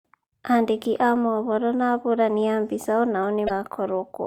Aandĩki a mohoro na ahũrani a mbica o nao nĩ magakorũo kuo.